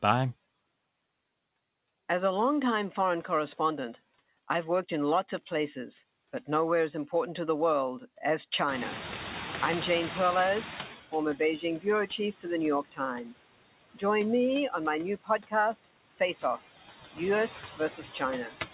Bye. As a long-time foreign correspondent, I've worked in lots of places, but nowhere as important to the world as China. I'm Jane Perlez, former Beijing bureau chief for the New York Times. Join me on my new podcast, Face Off US versus China,